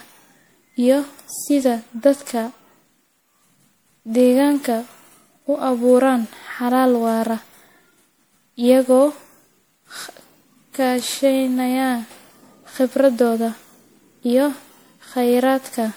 iyo sida dadka deegaanka u abuuraan xalal waara iyagoo kaashanaya khibradooda iyo kheyraadka